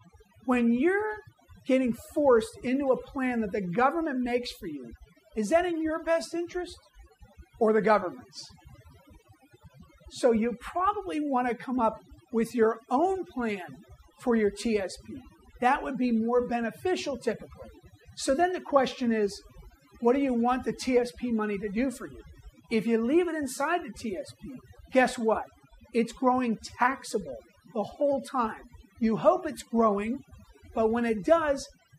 when you're getting forced into a plan that the government makes for you, is that in your best interest or the government's? So you probably want to come up with your own plan for your TSP. That would be more beneficial typically. So then the question is, what do you want the TSP money to do for you? If you leave it inside the TSP, guess what? It's growing taxable the whole time. You hope it's growing but when it does,